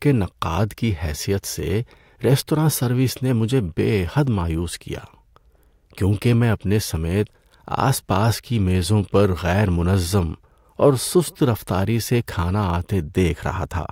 کے نقاد کی حیثیت سے، ریستوراں سروس نے مجھے بے حد مایوس کیا کیونکہ میں اپنے سمیت آس پاس کی میزوں پر غیر منظم اور سست رفتاری سے کھانا آتے دیکھ رہا تھا۔